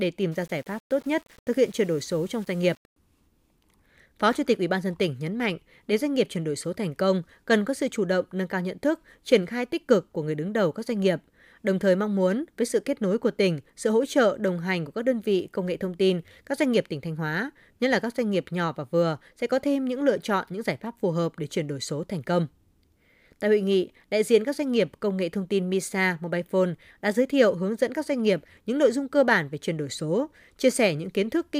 để tìm ra giải pháp tốt nhất thực hiện chuyển đổi số trong doanh nghiệp. Phó Chủ tịch Ủy ban dân tỉnh nhấn mạnh, để doanh nghiệp chuyển đổi số thành công, cần có sự chủ động nâng cao nhận thức, triển khai tích cực của người đứng đầu các doanh nghiệp – đồng thời mong muốn với sự kết nối của tỉnh, sự hỗ trợ đồng hành của các đơn vị công nghệ thông tin, các doanh nghiệp tỉnh Thanh Hóa, nhất là các doanh nghiệp nhỏ và vừa sẽ có thêm những lựa chọn những giải pháp phù hợp để chuyển đổi số thành công. Tại hội nghị, đại diện các doanh nghiệp công nghệ thông tin MISA Mobile Phone đã giới thiệu hướng dẫn các doanh nghiệp những nội dung cơ bản về chuyển đổi số, chia sẻ những kiến thức